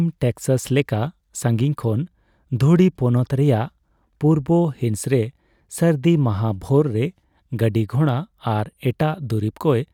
Texas ᱞᱮᱠᱟ ᱥᱟᱹᱜᱤᱧ ᱠᱷᱚᱱ ᱫᱷᱩᱲᱤ ᱯᱚᱱᱚᱛ ᱨᱮᱭᱟᱜ ᱯᱩᱨᱵᱚ ᱦᱤᱸᱥᱨᱮ ᱥᱟᱹᱨᱫᱤ ᱢᱟᱦᱟ ᱵᱷᱳᱨ ᱨᱮ ᱜᱟᱹᱰᱤᱼᱜᱷᱚᱬᱟ ᱟᱨ ᱮᱴᱟᱜ ᱫᱩᱨᱤᱵᱽ ᱠᱚᱭ